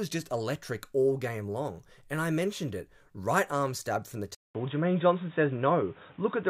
was just electric all game long, and I mentioned it. Right arm stab from the tackle. Jermaine Johnson says no. Look at the